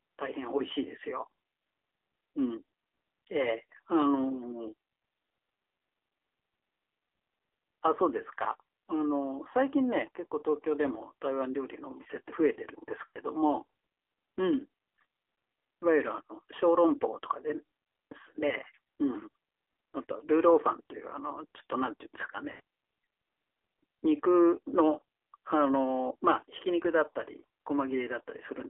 大変美味しいですよ。うん。ええ、あの、あ、そうですか。あの、最近ね、結構東京でも台湾料理のお店って増えてるんですれども、うん、いわゆるあの、小籠包とかでですね、うん、あと、ルーローファンという、あの、ちょっとなんていうんですかね、肉の、あの、まあ、ひき肉だったり、細切れだったりするん